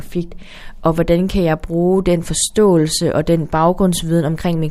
konflikt? Og hvordan kan jeg bruge den forståelse og den baggrundsviden omkring min